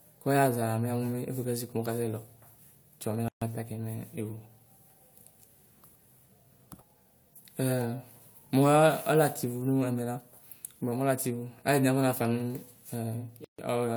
kɔ yaɣa ʒaa mɛ ɛfuɛ kaseku mɔkasɛ ʒiɔ, tsɔɔ mɛ latakɛ mɛ evo. Ɛ muu aluativu nu muamɛla Bɔ mualu ativu aluɛdini aƒɔ naɣaƒa nu ɛƒuɛ